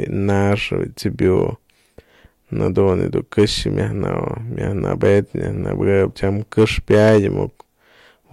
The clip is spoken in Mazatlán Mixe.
bi'i na'ax, bi'i t'sëbiu, jadun yë dun këxyë myaj në myaj nëbed myaj nëbëkëp tyam këxpyadë